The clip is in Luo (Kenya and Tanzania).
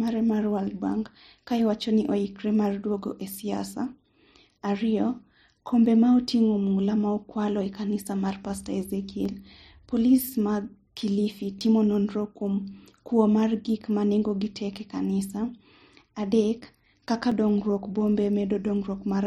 mare mare World bank kiwachoni oikre mar duogo e siasa. Ariyo, kombe ma otingo mula ma okwalo e kanisa mar pastor Ezekiel, polis ma kilifi timo nnro kuom kuo mar gik ma nengo gi tek e kanisa. Adek, kaka dongruok bombe medo dongruok mar